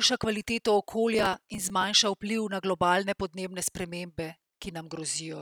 kvaliteto okolja in zmanjša vpliv na globalne podnebne spremembe, ki nam grozijo?